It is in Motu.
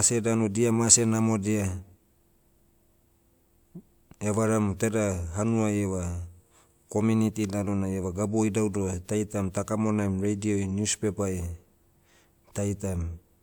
danu dia mase namodia, evaram iteda hanuai eva, community lalonai eva gabua idaudaua taitam ta kamonaim radio i niuspepai, taitam.